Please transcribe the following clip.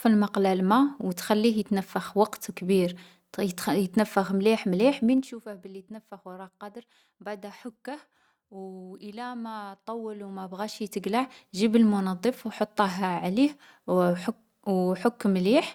في المقلة الما و تخليه يتنفّخ وقت كبير. يتخـ يتنفّخ مليح مليح، من تشوفه بلي تنفّخ و راه قادر بعدا حكّه. وو إلا ما طوّل و ما بغاش يتقلع، جيب المنظّف و حطه عليه و حكّ و حكّ مليح.